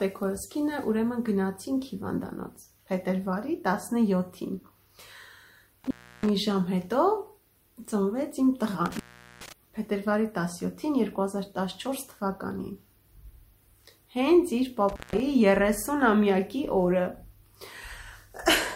տեքորս կինը, ուրեմն գնացինք հիվանդանոց, փետրվարի 17-ին։ քանի ժամ հետո ծնվեց իմ տղան փետրվարի 17-ին 2014 թվականին։ Հենց իր papayi 30-ամյակի օրը։